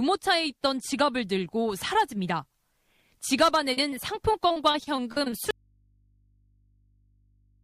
유모차에 있던 지갑을 들고 사라집니다. 지갑 안에는 상품권과 현금 수십만